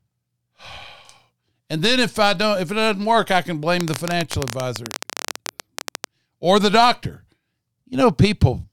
And then if I don't, if it doesn't work, I can blame the financial advisor or the doctor. You know, people